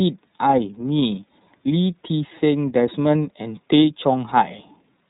Seet Ai Mee Lee Ti Seng Desmond and Tay Chong Hai